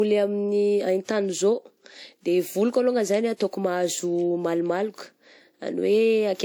amin'ny haintany zao, de i voliko alongany zany ataoko mahazo malomaloka izany hoe